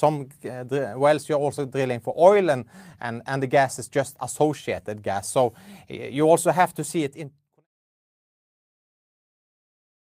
Some uh, wells you're also drilling for oil and, and, and the gas is just associated gas. So you also have to see it in connection with the oil prices, which have been